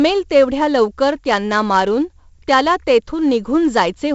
जमेल तेवढ्या लवकर त्यांना मारुन, त्याला तेथून निघून जायचे